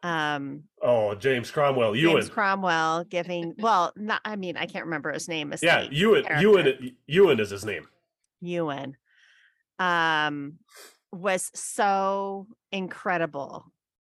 Um, oh, James Cromwell, Ewan. James Cromwell giving, well, not, I mean, I can't remember his name. yeah, Ewan, character. Ewan, Ewan is his name. Ewan um, was so incredible.